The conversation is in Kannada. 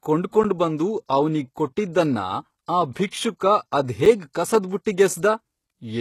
ಕೊಂಡ್ಕೊಂಡ್ ಬಂದು ಅವ್ನಿಗ್ ಕೊಟ್ಟಿದ್ದನ್ನ ಆ ಭಿಕ್ಷುಕ ಅದ್ಹೇಗ್ ಕಸದ್ಬುಟ್ಟಿಗ್ ಎಸ್ದ,